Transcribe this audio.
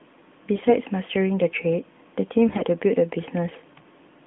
besides mastering the trade the team had to build a business